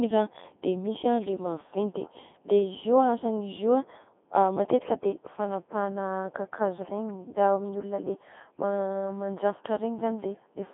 an dia misy an le maventy. Dia izy io an asan'izy io an matetika dia fanapahana kakazo regny. A amin'ny olona le mandrafitra regny zany dia